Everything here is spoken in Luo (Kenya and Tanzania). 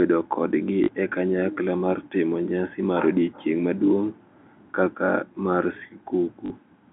bedo kodgi e kanyakla mar timo nyasi mar odiechieng` maduong` kaka mar skuku.